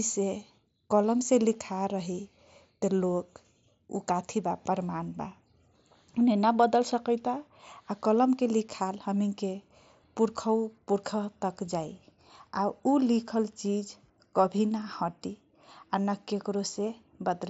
ओहिसए कलम से लिखेल राहली त खू न बदल सकी यातना भर मे आ कमाल के लिखयाल हमैके के पुरखौ तब जी आ उ लिखला चीज । काबों न हाती क हु वी बड़ेल